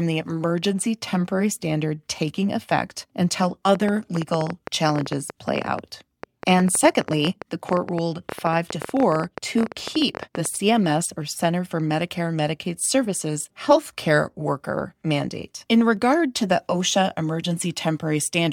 the emergency temporary standard taking effect until other legal challenges play out. And secondly, the court ruled 5 to 4 to keep the CMS or Center for Medicare and Medicaid Services healthcare worker mandate. In regard to the OSHA emergency temporary standard